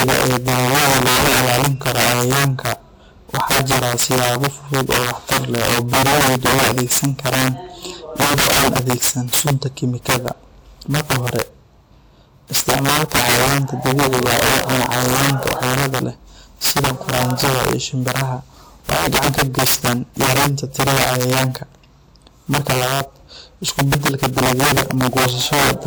ah ee dalagyada looga ilaalin karo cayayaanka waxaa jira siyaabo fudud oo waxtar leh oo beeraleydu u adeegsan karaan iyaga oo aan adeegsan sunta kiimikada. Marka hore, isticmaalka cayayaanka dabiiciga ah ee cuna cayayaanka waxyeellada leh, sida quraanjada iyo shinbiraha, waxay gacan ka geystaan yareynta tirada cayayaanka. Marka labaad, isku beddelka dalagyada ama goosashada